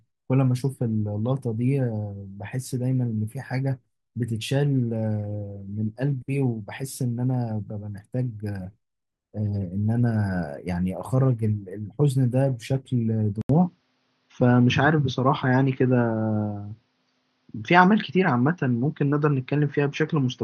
كل ما أشوف اللقطة دي آه، بحس دايما إن في حاجة بتتشال آه، من قلبي وبحس إن أنا ببقى محتاج آه، ان انا يعني اخرج ال- الحزن ده بشكل دموع فمش عارف بصراحة يعني كده في أعمال كتير عامة ممكن نقدر نتكلم فيها بشكل مستفيض